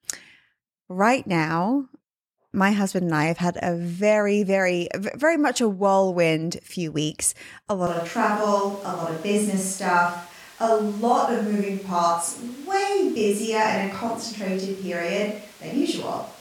Right now, my husband and I have had a very, very, very much a whirlwind few weeks. A lot of travel, a lot of business stuff, a lot of moving parts, way busier in a concentrated period than usual.